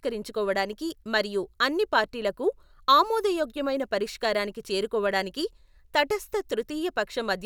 పరిష్కరించుకోవడానికి మరియు అన్ని పార్టీలకు ఆమోదయోగ్యమైన పరిష్కారానికి చేరుకోవడానికి తటస్థ తృతీయ పక్ష